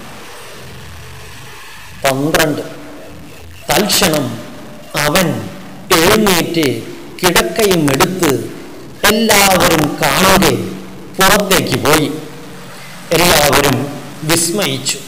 പന്ത്രണ്ട് തൽക്ഷണം അവൻ എഴുന്നേറ്റ് കിടക്കയും എടുത്ത് എല്ലാവരും കാണുക പുറത്തേക്ക് പോയി എല്ലാവരും വിസ്മയിച്ചു